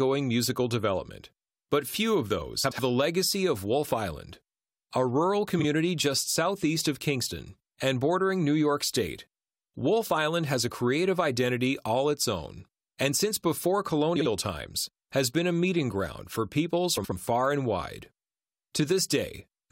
musical development, but few of those have the legacy of Wolfe Island, a rural community just southeast of Kingston and bordering New York State. Wolfe Island has a creative identity all its own, and since before colonial times, has been a meeting ground for peoples from far and wide. To this day,